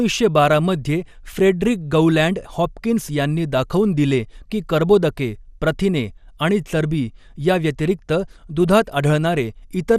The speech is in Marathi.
एकोणीसशे बारा मध्ये फ्रेडरिक गौलँड हॉपकिन्स यांनी दाखवून दिले की कर्बोदके, प्रथिने आणि चरबी याव्यतिरिक्त दुधात आढळनारे इतर